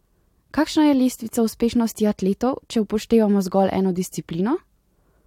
Kakšna je lestvica uspešnosti atletov, če upoštevamo zgolj eno disciplino?